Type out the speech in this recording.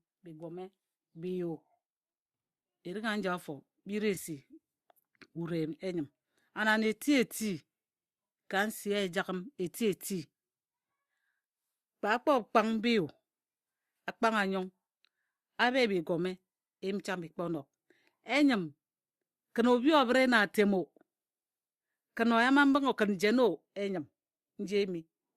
bi igȯme, bi iyu erik aji afor bi iresi, urem eyim and ane eti-eti ka nsi Ejagham eti-eti kpe akpo kpang bi iyu, akpang anyong, abeh bi igȯme eyim ncham mbi ikpo-nob. Enyim ken obi obire na atem o, ken oyama mbinghe o, ken jeno, enyim nji eyimi.